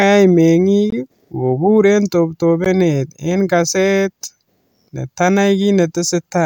nekayai meng'ik koburen toptopenet en kaset netanai kiit netesetai